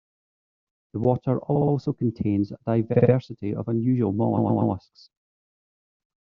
The water also contains a diversity of unusual mollusks.